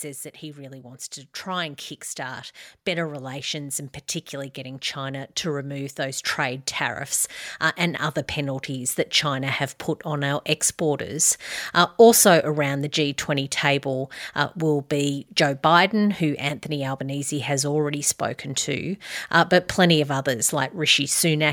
says that he really wants to try and kickstart better relations and particularly getting China to remove those trade tariffs uh, and other penalties that China have put on our exporters. Uh, also around the G20 table uh, will be Joe Biden, who Anthony Albanese has already spoken to, uh, but plenty of others like Rishi Sunak,